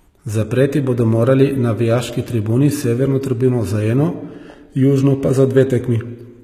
Zapreti bodo morali navijaški tribuni, severno tribuno za eno, južno pa za dve tekmi.